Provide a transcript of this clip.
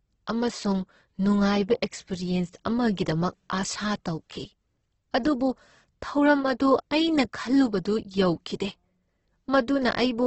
ꯑꯃꯁꯨꯡ ꯅꯨꯡꯉꯥꯏꯕ ꯑꯦꯛꯄꯔꯤꯑꯦꯟꯁ ꯑꯃꯒꯤꯗꯃꯛ ꯑꯥꯁꯥ ꯇꯧꯈꯤ, ꯑꯗꯨꯕꯨ ꯊꯧꯔꯝ ꯑꯗꯨ ꯑꯩꯅ ꯈꯜꯂꯨꯕꯗꯨ ꯌꯧꯈꯤꯗꯦ, ꯃꯗꯨꯅ ꯑꯩꯕꯨ